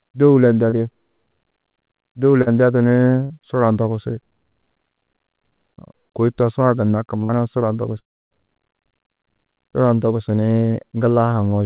dôula ndedi, dôula ndedu ni sura ndogusi, kôi tosu-ã gunna kumanuũ sura ndogusi, sura ndogusu ni ŋgullaha haŋuũ